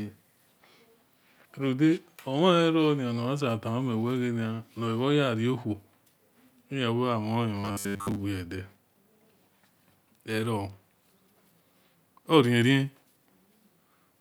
runda omhan ro nor ya saba ramame wel noe e̠bhor ria rio khuo iyabha- mhoo mhan se gui ede ero orien-rien-oria